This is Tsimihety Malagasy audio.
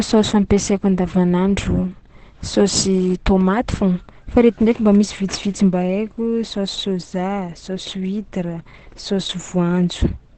saosy ampiasaiko andavanandro, saosy tômaty foagna; fa reto ndraiky mba misy vitsivitsy mba haiko: saosy soja, saosy huitre, saosy voanjo.